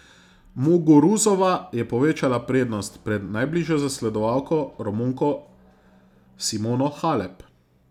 Muguruzova je povečala prednost pred najbližjo zasledovalko, Romunko Simono Halep.